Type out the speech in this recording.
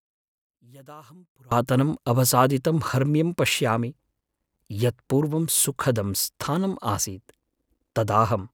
यदाहं पुरातनम् अवसादितं हर्म्यं पश्यामि, यत् पूर्वं सुखदं स्थानम् आसीत्, तदाहम्